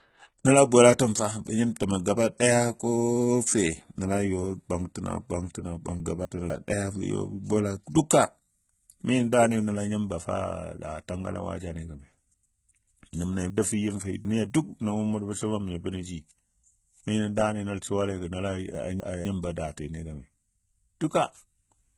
Nəla bɔlatəm fa bə nyim təmə gaba ɗaya ko fe nəla yɔ a bwangtin a bwangtin a bwantin gaba ɗaya bə yɔ bə bola duka mi daani nəl a nyimbɔ fou a tangale waja gəmi. Nəb nɛmni a dou bɔ yim fii duk nəngɔ bə mʊr bə subəm nyo bənɔ ji, mi nən daani nəl suwagɔ nəl ai nyimbɔ daatini gəmi. Duka